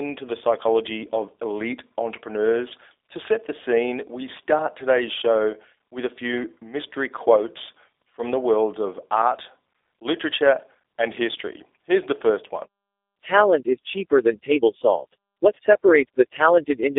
into the psychology of elite entrepreneurs, to set the scene, we start today's show with a few mystery quotes from the worlds of art, literature, and history. Here's the first one Talent is cheaper than table salt. What separates the talented